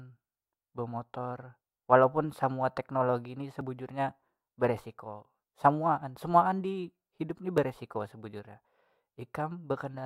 bamotor, walaupun samua teknologi ni sebujurnya beresiko samuaan semuaan di hidup ni beresiko sebujurnya ikam